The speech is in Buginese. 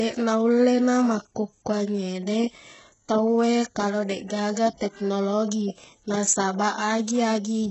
Deqna nullena makkukkuwang ngede tauwe kalau deqgaga teknologi nasabaq agi-agi